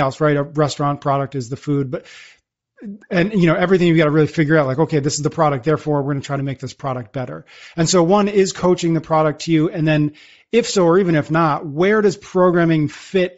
else, right? A restaurant product is the food, but and you know everything you got to really figure out like okay this is the product therefore we're going to try to make this product better and so one is coaching the product to you and then if so or even if not where does programming fit